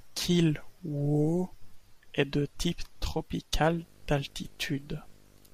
Kilwo est de type tropical d'altitude.